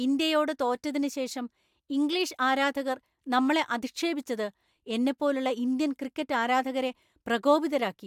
ഇന്ത്യയോട് തോറ്റതിന് ശേഷം ഇംഗ്ലീഷ് ആരാധകർ നമ്മളെ അധിക്ഷേപിച്ചത് എന്നെപ്പോലുള്ള ഇന്ത്യൻ ക്രിക്കറ്റ് ആരാധകരെ പ്രകോപിതരാക്കി.